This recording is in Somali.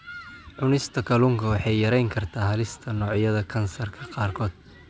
Cunista kalluunka waxay yarayn kartaa halista noocyada kansarka qaarkood.